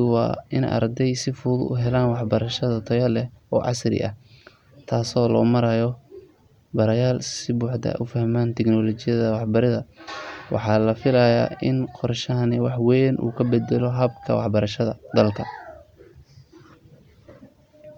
waa in ardayda si fudud u helaan waxbarasho tayo leh oo casri ah, taasoo loo marayo barayaal si buuxda u fahansan tiknoolajiyada waxbaridda. Waxaa la filayaa in qorshahani wax weyn ka beddelo habka waxbarashada dalka.